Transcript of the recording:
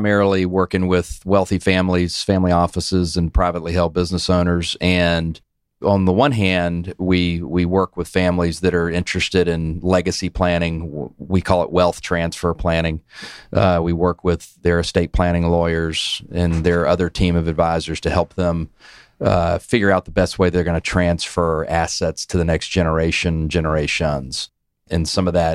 primarily working with wealthy families, family offices, and privately held business owners. And on the one hand, we we work with families that are interested in legacy planning. We call it wealth transfer planning. Uh, we work with their estate planning lawyers and their other team of advisors to help them uh, figure out the best way they're going to transfer assets to the next generation, generations. And some of that,